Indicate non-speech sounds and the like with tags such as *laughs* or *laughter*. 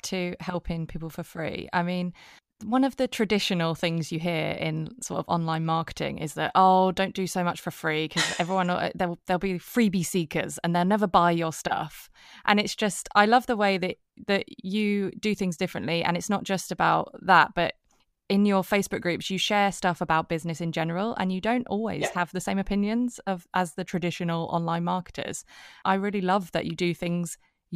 to helping people for free, I mean, one of the traditional things you hear in sort of online marketing is that oh don't do so much for free because *laughs* everyone there will uh, there will be freebie seekers and they'll never buy your stuff and it's just i love the way that that you do things differently and it's not just about that but in your facebook groups you share stuff about business in general and you don't always yeah. have the same opinions of as the traditional online marketers i really love that you do things